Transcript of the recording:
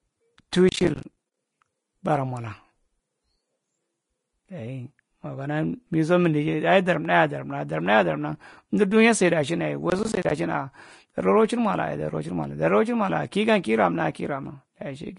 tushir baramola deyi makana miso mindiji dayi dar’mnaya dar’mta dar’mnaya dar’mtna emdir dunyan seda chin ai waiso saedachin aa dara rochin mola dara rochin kigan ki raa’mtna dayi